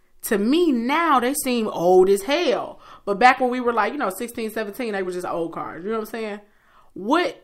to me now they seem old as hell. But back when we were like, you know, 16, 17, they were just old cars. You know what I'm saying? What